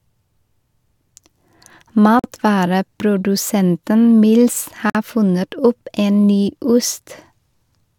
Matvareprodusenten Mills har funnet opp en ny ost.